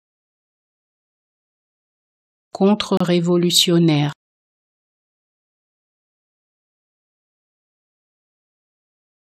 contre-révolutionnaire